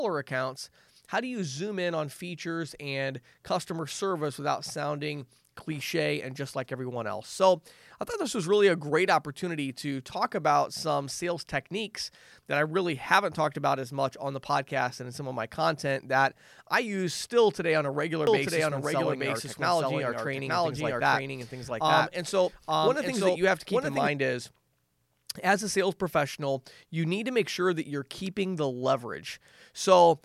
accounts, how do you zoom in on features and customer service without sounding cliche and just like everyone else? So, I thought this was really a great opportunity to talk about some sales techniques that I really haven't talked about as much on the podcast and in some of my content that I use still today on a regular basis when selling our technology, our training, and things like that. Um, and so, one of the things that you have to keep in mind is as a sales professional, you need to make sure that you're keeping the leverage. So